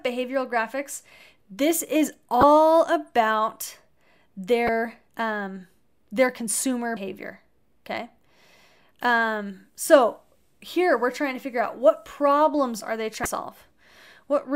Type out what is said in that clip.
behavioral graphics, this is all about their um, their consumer behavior. Okay. Um, so here we're trying to figure out what problems are they trying solve? What